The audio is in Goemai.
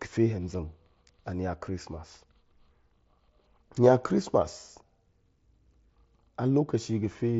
ga̱fe hen zem a niak krismas. Niak krismas a lokashi ga̱fe